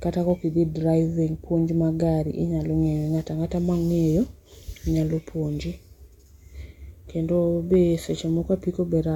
kata ok idhi driving puonj mar gari inya ng'eyo. Ng'at ang'at mong'eyo nyal puonji kendo be seche moko be apiko be